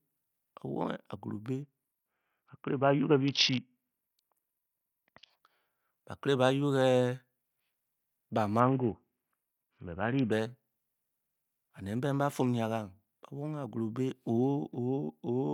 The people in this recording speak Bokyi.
bákéré ba’yu-ke bi-chi bakéré be yuke mango mbé baáre bé banet nben bafun nya kang, ba’ wunge-o-o